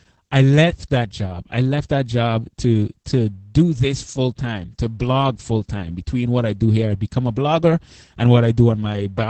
I left that job. I left that job to to do this full time, to blog full time. Between what I do here, I become a blogger, and what I do on my